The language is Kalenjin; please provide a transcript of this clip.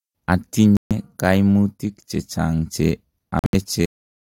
atinye kaimutik chechang' che ameche